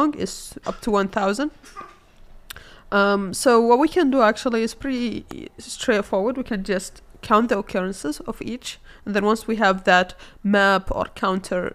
it's up to 1000. Um, so what we can do actually is pretty straightforward. We can just count the occurrences of each. And then once we have that map or counter,